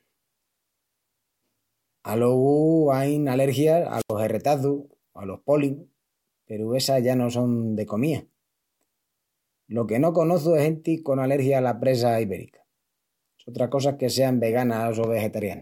Alogu ain alergias alos herretazus o alos polin peru essas ya no son de comía. Lo que no conoçu es genti con alergia ala presa ibérica. Sotra cosa es que sean veganas o vegetarianas.